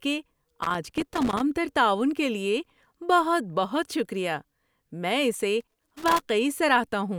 کے آج کے تمام تر تعاون کے لیے بہت بہت شکریہ۔ میں اسے واقعی سراہتا ہوں!